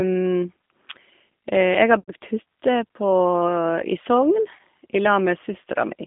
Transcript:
Jeg har bygget hytte på i Sogn i lag med søstera mi.